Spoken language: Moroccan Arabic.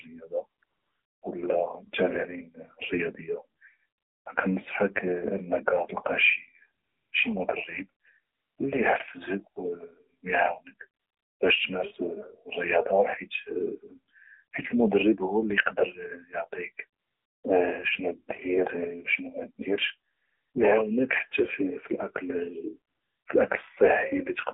الرياضة ولا التمارين الرياضية فكنصحك انك تلقى شي مدرب اللي يحفزك ويعاونك باش تمارس الرياضة حيت المدرب هو اللي يقدر يعطيك شو دير وشتو مديرش ويعاونك حتى في الاكل الصحي اللي